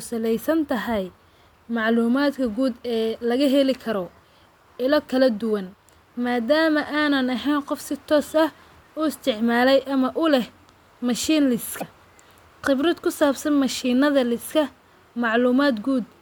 kusalesantahy maclumaatka guud ee lagaheli karoo ila kaladuwaan. Madaama aan eheen qoof si toos u isticmale ama uleh machine laaiska khibrad kusabsan machine adha laiska maclumaad guud